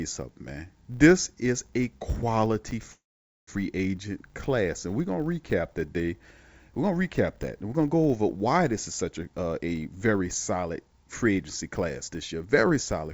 you something, man. This is a quality free agent class, and we're gonna recap that day. We're gonna recap that, and we're gonna go over why this is such a uh, a very solid free agency class this year. Very solid